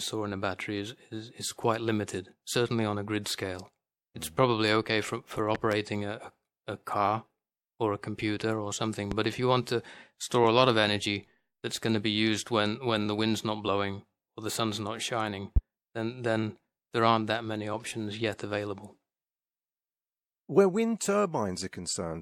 store in a battery is, is, is quite limited, certainly on a grid scale. It's probably okay for, for operating a, a car or a computer or something. But if you want to store a lot of energy that's going to be used when, when the wind's not blowing or the sun's not shining, then, then there aren't that many options yet available. Where wind turbines are concerned,